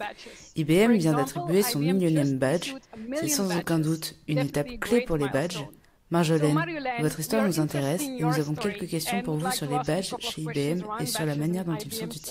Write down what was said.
IBM vient d'attribuer son millionième badge. C'est sans aucun doute une étape clé pour les badges. Marjolaine, votre histoire nous intéresse et nous avons quelques questions pour vous sur les badges chez IBM et sur la manière dont ils sont